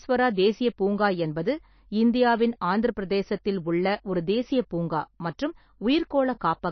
தேசியப் பூங்கா என்பது இந்தியாவின் ஆந்திரப் பிரதேசத்தில் உள்ள ஒரு தேசியப் பூங்கா மற்றும் உயிர்க்கோள காப்பகம்